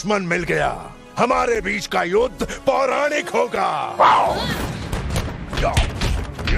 दुश्मन मिल गया हमारे बीच का युद्ध पौराणिक होगा